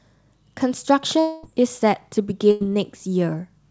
construction is set to begin next year